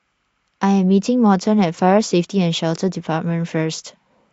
I am meeting Morton at Fire Safety and Shelter Department first